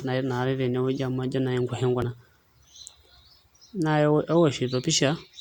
naatai tenewueji amu ajo nai nkuashen kuna nai owoshito pisha